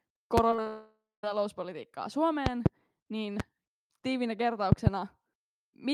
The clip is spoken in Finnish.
koronan talouspolitiikkaa Suomeen, niin tiivinä kertauksena,